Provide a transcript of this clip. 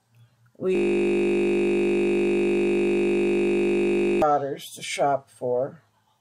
we daughters to shop for.